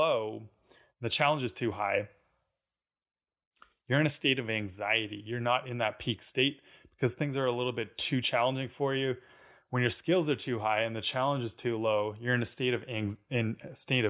low the challenge is too high you're in a state of anxiety you're not in that peak state because things are a little bit too challenging for you when your skills are too high and the challenge is too low you're in a state of ang- in a state